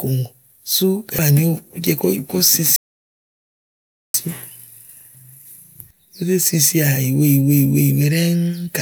kòùŋò súù kayi banìiówò ùú je kó sisià, sisi, kó zé sisià ìyìwèe ìyìwèe íyíwèe ìyìwèe ɖɛ́ŋú kà